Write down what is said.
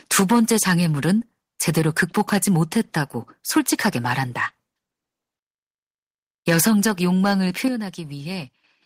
두 번째 장애물은 제대로 극복하지 못했다고 솔직하게 말한다. 여성적 욕망을 표현하기 위해